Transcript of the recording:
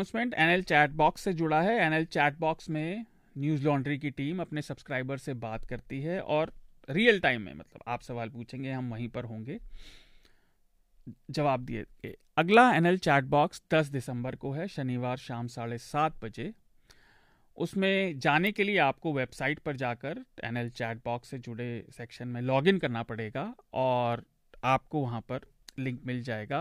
announcement NL chat box से जुड़ा है एनएल चैट बॉक्स में न्यूज़ लॉन्ड्री की टीम अपने सब्सक्राइबर से बात करती है और रियल टाइम में मतलब आप सवाल पूछेंगे हम वहीं पर होंगे जवाब दिए अगला एनएल चैट बॉक्स 10 दिसंबर को है शनिवार शाम साढ़े सात बजे उसमें जाने के लिए आपको वेबसाइट पर जाकर एन एल चैट बॉक्स से जुड़े सेक्शन में लॉगिन करना पड़ेगा और आपको वहाँ पर लिंक मिल जाएगा